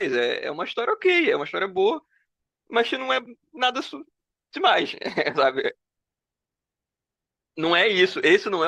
É, é uma história ok, é uma história boa, mas que não é nada su- demais, sabe? Não é isso, esse não é